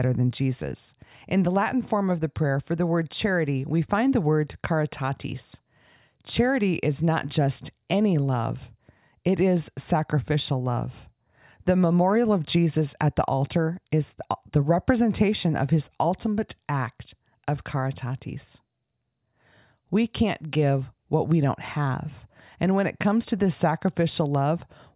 than Jesus. In the Latin form of the prayer for the word charity, we find the word caritatis. Charity is not just any love, it is sacrificial love. The memorial of Jesus at the altar is the representation of his ultimate act of caritatis. We can't give what we don't have. And when it comes to this sacrificial love,